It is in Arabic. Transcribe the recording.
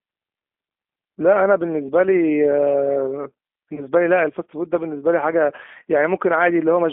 لا انا بالنسبه لي آه، بالنسبه لي لا الفاست فود ده بالنسبه لي حاجه يعني ممكن عادي اللي هو ما